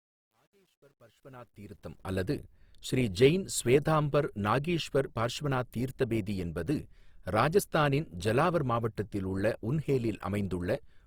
ஸ்ரீ நாகேஸ்வர் பர்ஷ்வநாத் தீர்த்தம் அல்லது ஸ்ரீ ஜெயின் ஸ்வேதாம்பர் நாகேஷ்வர் பர்ஷ்வநாத் தீர்த்த பேதி என்பது ராஜஸ்தானின் ஜலாவர் மாவட்டத்தில் உள்ள உன்ஹேலில் அமைந்துள்ள